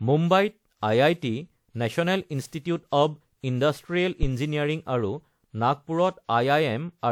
মুম্বাইত IIT., national institute of industrial engineering আৰু নাগপুৰত আই.আই.এম.